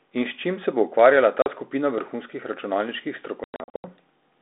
In s čim se bo ukvarjala skupina vrhunskih računalniških strokovnjakov?